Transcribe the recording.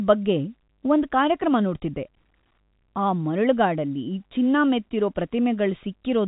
ಬಗ್ಗೆ ಒಂದ್ ಕಾರ್ಯಕ್ರಮ ನೋಡ್ತಿದ್ದೆ, ಆ ಮರಳುಗಾಡಲ್ಲಿ ಚಿನ್ನ ಮೆತ್ತಿರೋ ಪ್ರತಿಮೆಗಳ್‌ ಸಿಕ್ಕಿರೋದ್‌